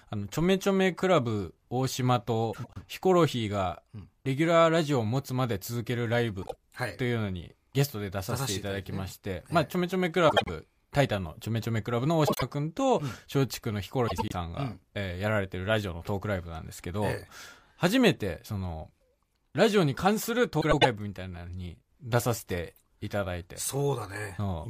あの、ちょめちょめクラブ大島とヒコロヒーが、レギュラーラジオを持つまで続けるライブというのに、ゲストで出させていただきまして、てまあ、ちょめちょめクラブタイタンのちょめちょめクラブの大島くんと、松竹のヒコロヒーさんが、えやられてるラジオのトークライブなんですけど、初めて、その、ラジオに関するトークライブみたいなのに出させていただいて。そうだね。今